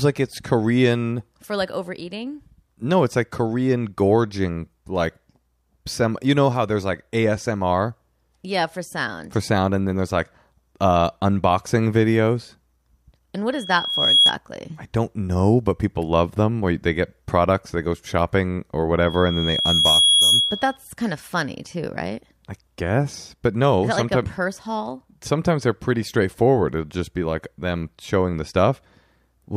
like it's Korean. For like overeating? No, it's like Korean gorging, like some. You know how there's like ASMR Yeah, for sound. for sound, and then there's like uh, unboxing videos. and what is that for exactly? I don't know, but people love them where they get products, they go shopping or whatever, and then they unbox them. But that's kind of funny too, right? I guess, but no. Is like a sometimes purse haul? sometimes they're pretty straightforward. It'll just be like them showing the stuff. Well,